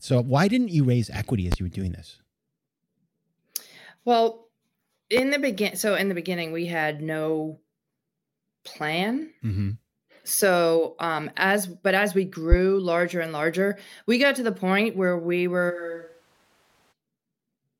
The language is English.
So why didn't you raise equity as you were doing this? Well, in the begin so in the beginning we had no plan mm-hmm. so um as but as we grew larger and larger we got to the point where we were